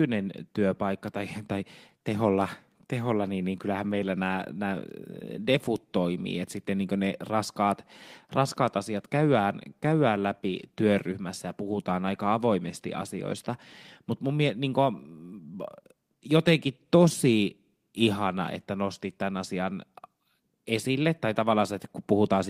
nykyinen työpaikka tai, tai teholla, teholla niin, niin kyllähän meillä nämä defut toimii, että sitten niinku ne raskaat, raskaat asiat käydään, käydään läpi työryhmässä ja puhutaan aika avoimesti asioista, mutta mun mielestä niinku, jotenkin tosi ihana, että nostit tämän asian esille, tai tavallaan se, että kun puhutaan